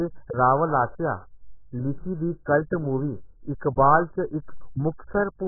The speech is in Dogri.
रावल आस्सेआ लिखी दी कल्ट मूवी इकबाल च इक मुखसर